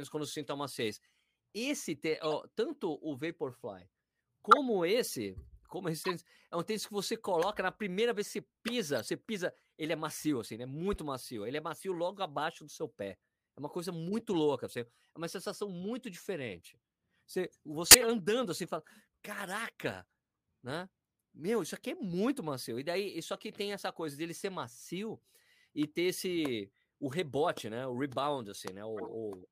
quando eu sinto a maciez. Esse, te... tanto o Vaporfly como esse, como esse tênis, é um tênis que você coloca na primeira vez que você pisa, você pisa, ele é macio, assim, né? Muito macio. Ele é macio logo abaixo do seu pé. É uma coisa muito louca, assim, é uma sensação muito diferente. Você, você andando assim, fala, caraca, né? Meu, isso aqui é muito macio. E daí, isso aqui tem essa coisa dele ser macio e ter esse. o rebote, né? O rebound, assim, né? O, o